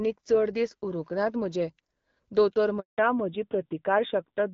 आनीक चड दीस उरूंक नात म्हजे. दोतोर म्हणटा म्हजी प्रतिकारशक्त